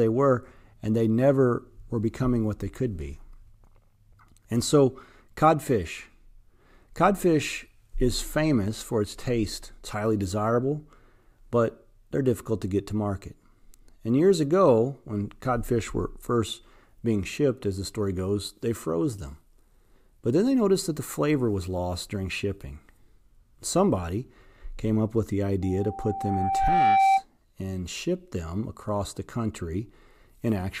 they were, and they never were becoming what they could be. And so, codfish. Codfish is famous for its taste, it's highly desirable, but they're difficult to get to market. And years ago, when codfish were first being shipped, as the story goes, they froze them. But then they noticed that the flavor was lost during shipping. Somebody came up with the idea to put them in tanks and ship them across the country in actual